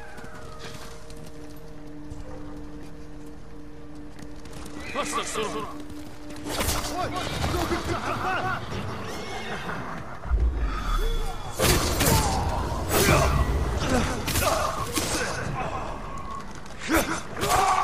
パスだそろそろか